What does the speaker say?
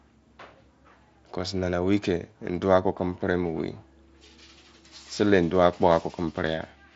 nanawei ke udorh ke ke-manpremumu, sele udoh akpo ke kemu pere-la